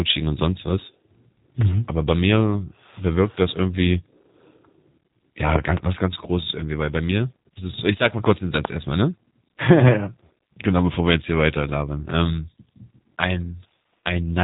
Coaching und sonst was. Mhm. Aber bei mir bewirkt das irgendwie, ja, was ganz Großes irgendwie, weil bei mir ist so, ich sag mal kurz den Satz erstmal, ne? ja. Genau, bevor wir jetzt hier weiter labern. Ähm, ein, ein